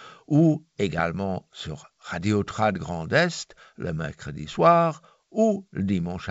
ou également sur Radio Trad Grand Est le mercredi soir ou le dimanche